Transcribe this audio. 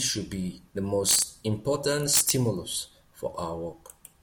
should be the most important stimulus for our work.”